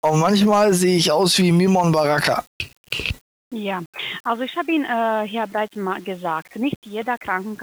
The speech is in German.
Und manchmal sehe ich aus wie Mimon Baraka. Ja, also ich habe Ihnen äh, hier bereits mal gesagt, nicht jeder Krankenkasse